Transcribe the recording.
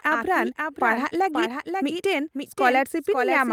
ᱟᱹᱠᱤᱞ ᱟᱵᱷᱨᱟᱱ ᱯᱟᱲᱦᱟᱜ ᱞᱟᱹᱜᱤᱫ ᱢᱤᱫᱴᱟᱝ ᱥᱠᱚᱞᱟᱨᱥᱤᱯᱤᱧ ᱧᱟᱢ